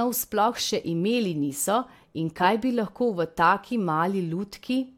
sploh še imeli niso in kaj bi lahko v taki mali lutki ...